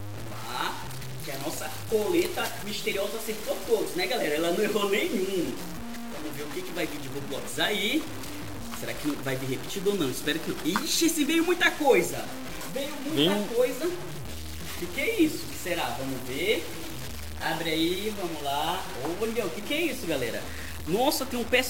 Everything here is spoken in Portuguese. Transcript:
que é a nossa coleta misteriosa acertou todos, né, galera? Ela não errou nenhum. Vamos ver o que, que vai vir de Roblox aí. Será que não vai vir repetido ou não? Espero que não. Ixi, se veio muita coisa. Veio muita Vim. coisa. E que é isso? O que será? Vamos ver. Abre aí, vamos lá. Olha, o que, que é isso, galera? Nossa, tem um